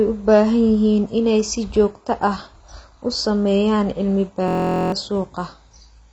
u baahan yihiin inay si joogto ah u sameeyaan cilmi-baarista suuqa.